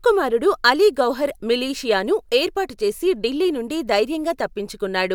రాకుమారుడు అలీ గౌహర్ మిలీషియాను ఏర్పాటు చేసి ఢిల్లీ నుండి ధైర్యంగా తప్పించుకున్నాడు.